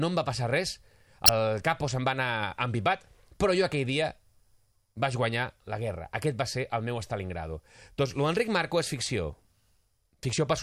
no em va passar res, el capo se'n va anar empipat, però jo aquell dia vaig guanyar la guerra. Aquest va ser el meu Stalingrado. Doncs l'Enric Marco és ficció. Ficció